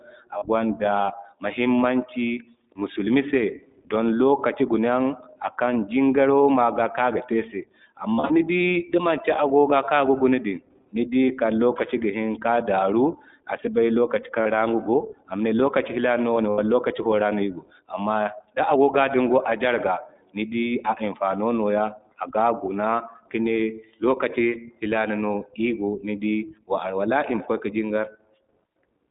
agwanda muhimmanci musulmi se don lokaci guna yaŋ akan jingaro maga kan aga te se. Amma ni dii dimanki agoga kan aga guna din ni dii kal lokaci ga hini ka daaru asi bay lokaci kanra iga go, amane lokaci filana no wone wala lokaci fo ra no iri go. Amma da agoga din go a garaga ni di a imfano no ya, aga guna kine lokaci filana no iri go ni dii wa alwala iri ma kway ki jingar.